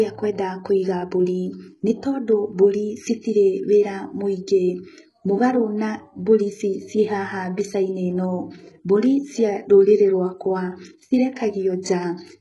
gĩa kwenda kũiga mbũri, nĩ tondũ mbũri citirĩ wĩra mũingĩ, mũgarũ na mbũri ici cĩhaha mbica - inĩ ino, mbũri cia rũrĩrĩ rwakwa cirekagio nja,